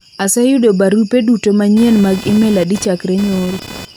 aseyudo barupe duto manyien mag email adi chakre nyoro